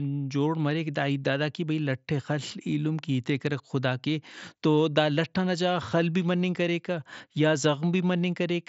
جوڑ مریک دا ہیتا داڑا کہ بھئی لٹ ئے خل ایلم کے ہیت ئے کرک خدا کے تو لٹ ئنا جاگہ غا خل بھی مننگ کریکہ یا زغم بھی مننگ کریکہ